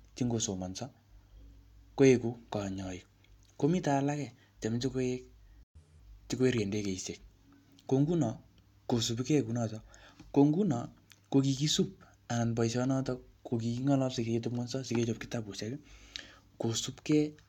che ngosomanso, koeku kanyaik. Komite alage che meche koek, che kwerie ndegeishek. Ko nguno, kosubikei kounotok. Ko nguno, ko kikisup anan boisonotok, ko kikingalalse siketebungunso, sikechop kitabusiek, kosupkey